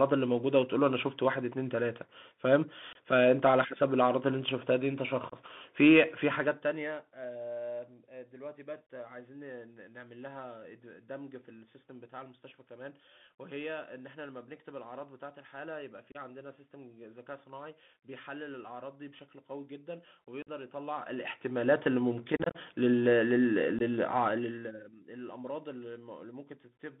اللي موجودة وتقوله أنا شفت واحد اتنين تلاتة فاهم فأنت على حسب الأعراض اللي أنت شفتها دي أنت شخص في في حاجات تانية آم، آه، دلوقتي بقت عايزين ن- نعمل لها إد- دمج في السيستم بتاع المستشفى كمان وهي ان احنا لما بنكتب الاعراض بتاعة الحالة يبقى في عندنا سيستم ذكاء صناعي بيحلل الاعراض دي بشكل قوي جدا وبيقدر يطلع الاحتمالات اللي ممكنة لل... لل... لل... لل... للامراض اللي م- اللي ممكن تبقى